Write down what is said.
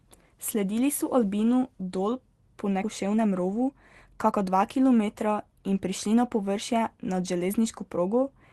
Sledili so albinu dol po poševnem rovu kaka dva kilometra in prišli na površje nad železniško progo,